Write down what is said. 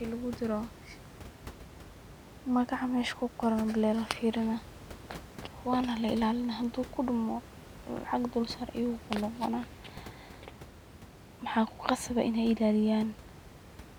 lugu diro magaca mesha kuqoran le lafiirina, wana la ilaalina, handu kudhumo lacag dul sar ayagu kunoqonaa, maxa kuqasab eh inay ilaaliyan